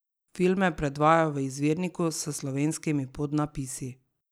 Filme predvajajo v izvirniku s slovenskimi podnapisi.